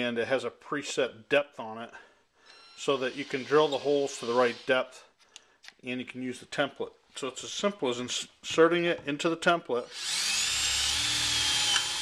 and it has a preset depth on it so that you can drill the holes to the right depth and you can use the template. So it's as simple as inserting it into the template,